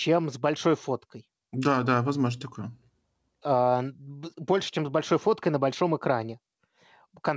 чем с большой фоткой. Да, да, возможно такое. А, больше, чем с большой фоткой на большом экране.